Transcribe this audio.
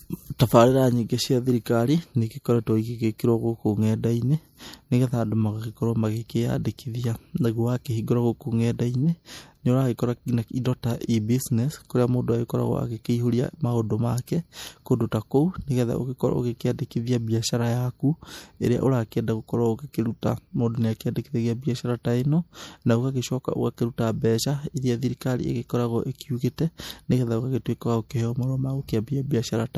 Tabarĩra nyingĩ cia thirikari nĩ igĩkoretwo igĩgĩkĩrwo gũkũ ng'enda-inĩ nĩ getha andũ magagĩkorwo magĩkĩandĩkithia. Nĩguo wakĩhingũra gũkũ ng'enda-inĩ nĩ ũragĩkoa ngina indo ta E-business kũrĩa mũndũ aragĩkorwo agĩkĩihũria maũndũ make kũndũ ta kũu. Nĩ getha ũgĩkorwo ũkĩandĩkithia mbiacara yaku ĩrĩa ũrakĩenda gũkorwo ũkĩruta. Mũndu nĩ akĩandĩkithagia mbiacara ta ĩno na ũgagĩcoka ũgakĩruta mbeca iria thirikari ,ĩgĩkoragwo ĩkiugĩte, nĩ getha ũgagĩtuĩka wa gũkĩheo marũa magũkĩambia mbiacara